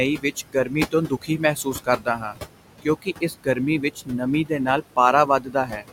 ਵਿੱਚ ਗਰਮੀ ਤੋਂ ਦੁਖੀ ਮਹਿਸੂਸ ਕਰਦਾ ਹਾਂ ਕਿਉਂਕਿ ਇਸ ਗਰਮੀ ਵਿੱਚ ਨਮੀ ਦੇ ਨਾਲ ਪਾਰਾ ਵੱਧਦਾ ਹੈ।